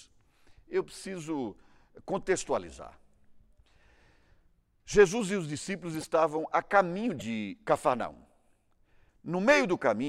eu preciso contextualizar. Jesus e os discípulos estavam a caminho de Cafarnaum. No meio do caminho,